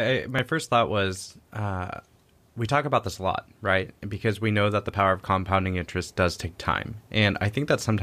I, my first thought was uh, we talk about this a lot, right? Because we know that the power of compounding interest does take time, and I think that